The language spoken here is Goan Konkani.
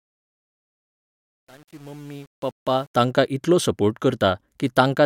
तांची फॅमिली, ताची मम्मी पप्पा तांकां इतलो सपोर्ट करता की तांकां